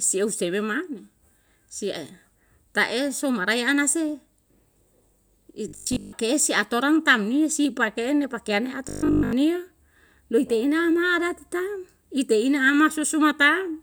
si eu si e me mane si e tae so marae ana se iti si pake'e si atoran tam ni si pake'e ne pakean ne atoran tam ni a loi ite ina ama rata taa'm ite ina ama su su ma taam